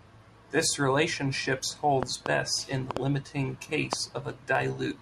This relationships holds best in the limiting case of a dilute